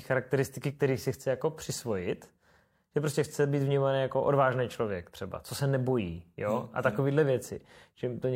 charakteristiky, které si chce jako přisvojit. Že prostě chce být vnímaný jako odvážný člověk třeba, co se nebojí, jo? Hmm, a hmm. takovéhle věci. Že to